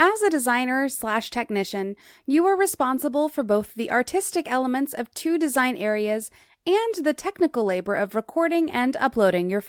As a designer slash technician, you are responsible for both the artistic elements of two design areas and the technical labor of recording and uploading your